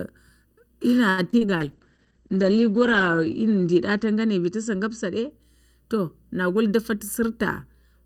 mə təgəl, da li gorə ŋdiɗətəŋganə əgəbsəɗə tu nəghul dəfə sərtə